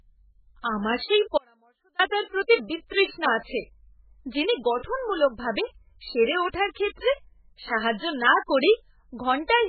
আমার সেই পরামর্শদাতার প্রতি বিতৃষ্ণা আছে যিনি গঠনমূলকভাবে সেরে ওঠার ক্ষেত্রে সাহায্য না করেই ঘণ্টার